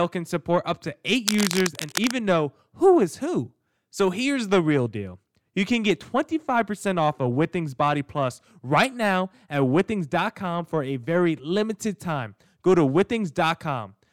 can support up to eight users and even know who is who. So here's the real deal. You can get 25% off of Withings Body Plus right now at withings.com for a very limited time. Go to withings.com.